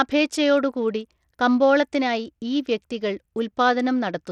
ലാഭേഛയോടുകൂടി കമ്പോളത്തിനായി ഈ വ്യക്തികൾ ഉല്പാദനം നടത്തുന്നു.